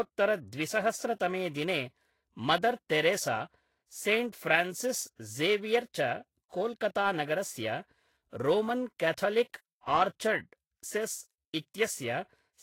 द्विसहस्र तमे दिने Mother Teresa, Saint Francis Xavier च कोल्कता नगरस्य रोमन् क्याथलिक् आर्च्डयसेस् इत्यस्य